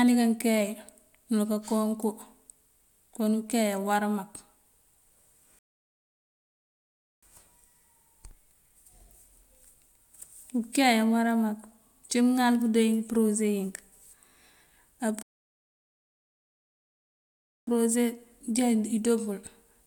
ní kankeeyi nul kakoon koo, kon pëkeey awará mak. Pëkeey awará mak cí mëŋal pëdoo përoose yink, á përoose já idoo pul